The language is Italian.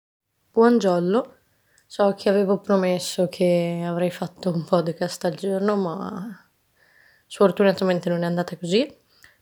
buongiorno. So che avevo promesso che avrei fatto un podcast al giorno, ma sfortunatamente non è andata così.